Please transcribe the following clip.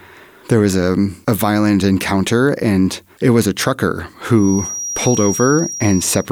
there was a, a violent encounter, and it was a trucker who pulled over and